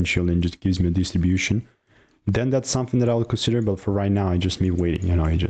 eventually and just gives me a distribution, then that's something that I would consider. But for right now, it's just me waiting. You know, I